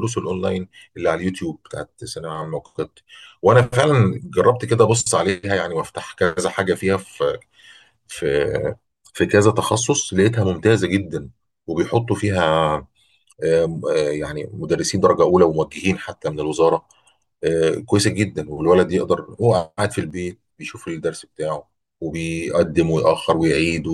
الاونلاين اللي على اليوتيوب بتاعت ثانويه عامه وكده وانا فعلا جربت كده ابص عليها يعني وافتح كذا حاجه فيها في في في كذا تخصص لقيتها ممتازة جدا وبيحطوا فيها آه، آه، يعني مدرسين درجة أولى وموجهين حتى من الوزارة آه، كويسة جدا والولد يقدر هو قاعد في البيت بيشوف الدرس بتاعه وبيقدم ويأخر ويعيد